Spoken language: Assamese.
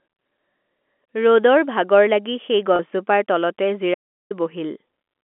ৰদৰ ভাগৰ লাগি সেই গছজোপাৰ তলতে জিৰাবলৈ বহিল